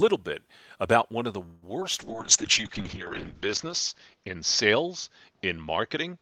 little bit about one of the worst words that you can hear in business, in sales, in marketing,